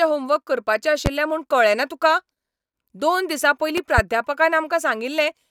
Homework करपाचें आशिल्लें म्हूण कळ्ळेंना तुका? दोन दिसां पयलीं प्राध्यापकान आमकां सांगिल्लें